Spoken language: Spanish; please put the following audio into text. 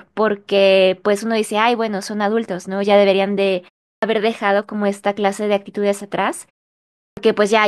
porque pues uno dice, ay, bueno, son adultos, ¿no? Ya deberían de haber dejado como esta clase de actitudes atrás, porque pues ya,